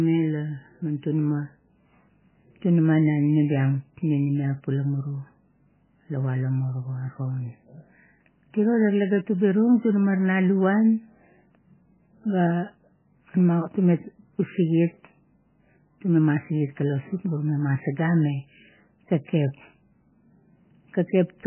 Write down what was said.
mengan tunama, tunama na nap iang ula mumuru, walo morowa re-un. Tiro, tale gat ubi rung, tunamar na luvan ga magasor u sigit, tume masigit kalosup, ga rume masaga e kekep. Kekep tug